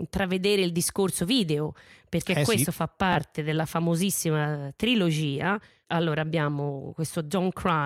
intravedere il discorso video, perché eh questo sì. fa parte della famosissima trilogia. Allora abbiamo questo Don't Cry,